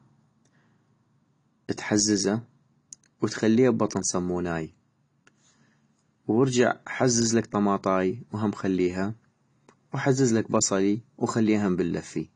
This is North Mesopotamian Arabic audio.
تحززا وتخليها ابطن صموناي ،- وارجع حززلك طماطاي وهم خليها ، وحززلك بصلي وخليها هم باللفي